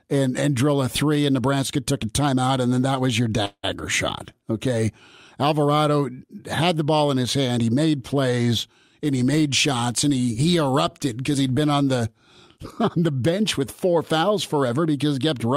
And, and drill a three, and Nebraska took a timeout, and then that was your dagger shot. Okay. Alvarado had the ball in his hand. He made plays and he made shots and he, he erupted because he'd been on the on the bench with four fouls forever because he kept